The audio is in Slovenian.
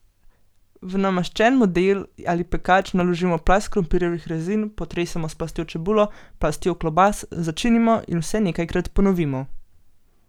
V namaščen model ali pekač naložimo plast krompirjevih rezin, potresemo s plastjo čebule, plastjo klobas, začinimo in vse nekajkrat ponovimo.